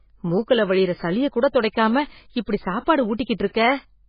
மூக்குல வழியிற சளியக் கூட தொடைக்காம இப்படி சாப்பாடு ஊட்டிக்கிட்டு இருக்க